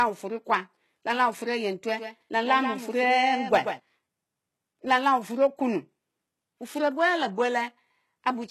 bufurr léquan nlamlam bufur áyéntuel, nlamlam bufurr E'ngwel, mlamlam bufurr okunu bufurr leh bulle leh buelleh abuchi